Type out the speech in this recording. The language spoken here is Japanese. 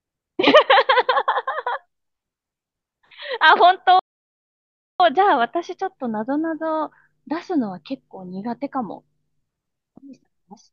あ、本当じゃあ、私ちょっとなぞなぞ出すのは結構苦手かも。まし